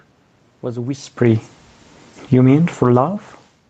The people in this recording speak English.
was whispery: "You mean — for love?"